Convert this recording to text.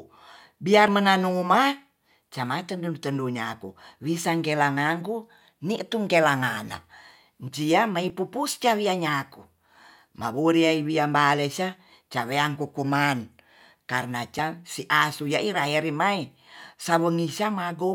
biar menanuma jamateng tendunyako wisang kelanganku ni tu kelangana ciamei pupus tiawi anyaku ma'urei wiyamba lesa ca weyang kukuman karna can si asu ya ira ye ri mai sawon nisa